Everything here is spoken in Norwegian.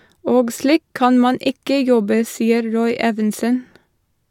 Og slik kan man ikke jobbe, sier Roy Evensen.